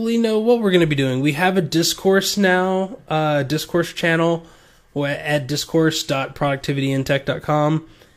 know what we're going to be doing. We have a discourse now, uh, discourse channel at discourse.productivityintech.com.